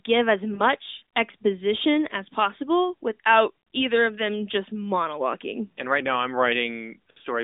give as much exposition as possible without either of them just monologuing. And right now I'm writing a story